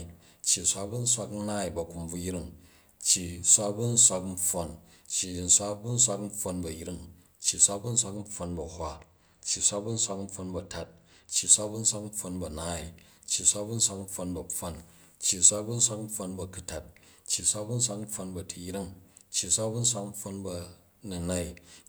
cyi swa bu nswak naai bu akumbvruying, cyi swa bu nswak npfwon, cyi swa bu nswak npfwon bu a̱fring, cyi swa bu nswak npfwon bu a̱hwa, cyi swa bu nswak npfwon bu a̱tat, cyi swa bu nswak npfwon bu a̱naai, cyi swa bu nswak npfwon bu a̱pfwon, cyi swa bu nswak npfwon bu a̱ku̱tat, cyi swa bu nswak npfwon bu a̱tiyring, cyi swa bu nswak npfwon bu a̱ninai,